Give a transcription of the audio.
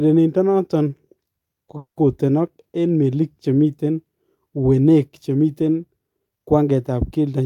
Urerenindet noton kokikootenak en meliik chemiten ewuneek chemiten kwaankeetab keldoo